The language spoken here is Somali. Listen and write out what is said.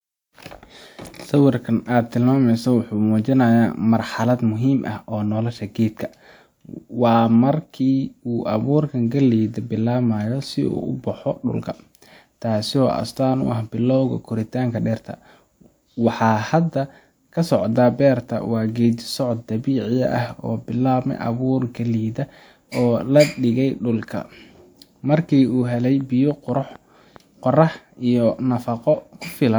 Sawirka aad tilmaantay wuxuu muujinayaa marxalad muhiim ah oo nolosha geedka ah. Waa markii uu abuurka galleyda bilaabayo inuu soo baxo dhulka, taasoo astaan u ah bilowga korriinka dhirta. Waxa hadda ka socda beerta waa geeddi socod dabiici ah oo ka bilaabma abuurka galleyda oo la dhigay dhulka. Markii uu helay biyo, qorrax iyo nafaqo ku filan,